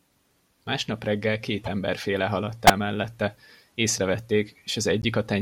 Másnap reggel két emberféle haladt el mellette; észrevették, s az egyik a